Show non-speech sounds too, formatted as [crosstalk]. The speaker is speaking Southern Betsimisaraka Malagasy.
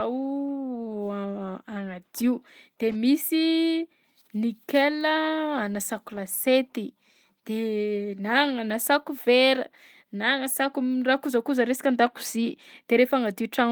[hesitation] hanadio: de misy nickel a anasako lasiety de na agnasako vera, na agnasako m- raha kojakoja resaka an-dakozia, de rehefa hagnadio tragno